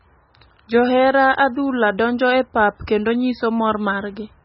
Johera adhula donjo e pap kendo nyiso mor mar gi .